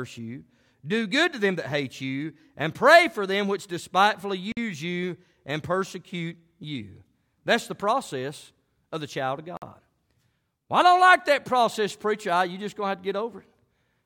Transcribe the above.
curse you, do good to them that hate you, and pray for them which despitefully use you and persecute you. That's the process of the child of God. Well, I don't like that process, preacher. I, you just going to have to get over it.